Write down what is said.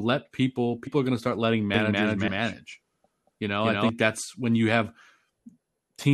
let people people are gonna start letting managers manage. You know, I think that's when you have